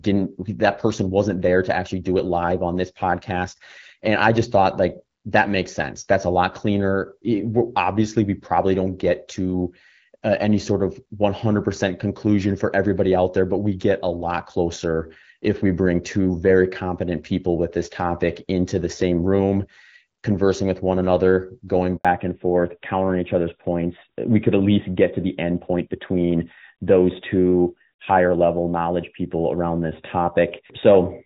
didn't that person wasn't there to actually do it live on this podcast and i just thought like that makes sense that's a lot cleaner it, obviously we probably don't get to uh, any sort of 100% conclusion for everybody out there, but we get a lot closer if we bring two very competent people with this topic into the same room, conversing with one another, going back and forth, countering each other's points. We could at least get to the end point between those two higher level knowledge people around this topic. So